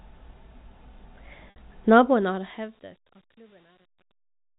Naboene har hevdet at klubben er en fordekt